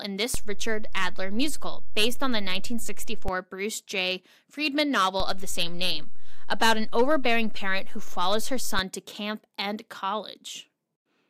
in this Richard Adler musical, based on the 1964 Bruce J. Friedman novel of the same name, about an overbearing parent who follows her son to camp and college.